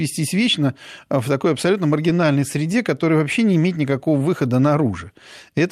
вестись вечно э, в такой абсолютно маргинальной среде, которая вообще не имеет никакого выхода наружу. И эта